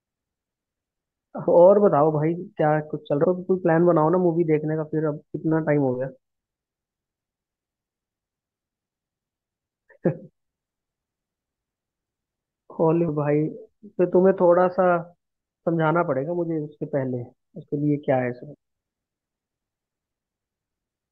और बताओ भाई क्या कुछ चल रहा कोई कोई प्लान बनाओ ना मूवी देखने का फिर अब कितना टाइम हो गया हॉलीवुड भाई फिर तुम्हें थोड़ा सा समझाना पड़ेगा मुझे उसके पहले उसके लिए क्या है सर